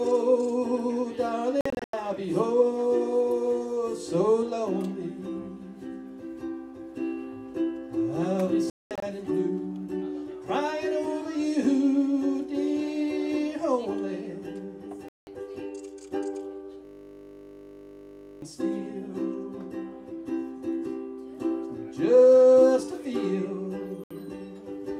go, darling, I'll be oh so lonely. I'll be sad still. Just to feel